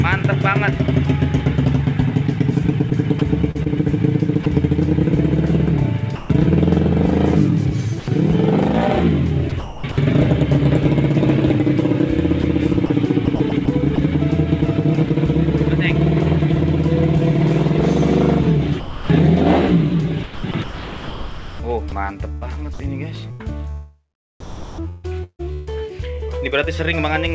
mantep banget ini guys ini berarti sering Bang Aning